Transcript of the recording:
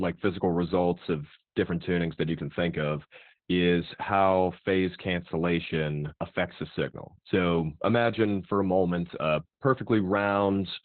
like physical results of different tunings that you can think of is how phase cancellation affects a signal. So imagine for a moment a perfectly round,